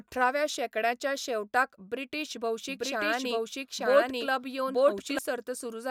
अठराव्या शेंकड्याच्या शेवटाक ब्रिटीश भौशीक शाळांनी बोट क्लब येवन हौशी सर्त सुरू जाली.